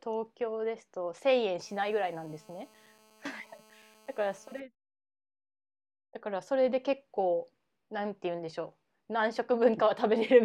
東京ですと1,000円しないぐらいなんですねだからそれだからそれで結構なんて言うんでしょう何食分かは食べれる